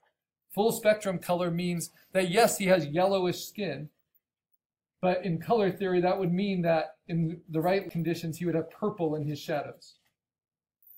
Full spectrum color means that yes, he has yellowish skin, but in color theory, that would mean that in the right conditions, he would have purple in his shadows.